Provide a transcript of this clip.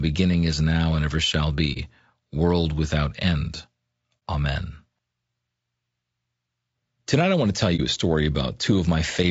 beginning, is now, and ever shall be, world without end. Amen. Tonight, I want to tell you a story about two of my favorite